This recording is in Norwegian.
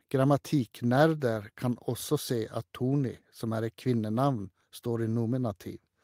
Grammatikknerder kan også se at Thorni , som er et kvinnenavn, står i nominativ.